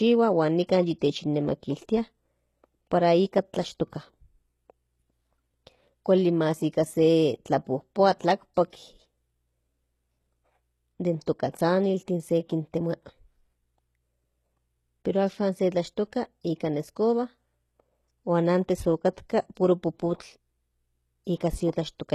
huan nikan yikinamakiltia para ikan tlashtoka kuali para tlajpopua tlakpak deno casaniltin se kintemua ashan tlashtoka nikan escoba huan antes nikan puro popotl nikan se tlashtokiaya.